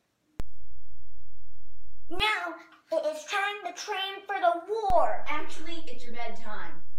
Now, it is time to train for the war. Actually, it's your bedtime.